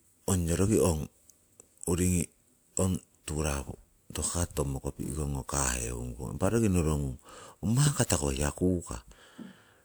ongo roki ong uringii ong turapu tohka totommo kopi'kong kahewungkong. Impah roki norongkung makatah ko hiya kukah,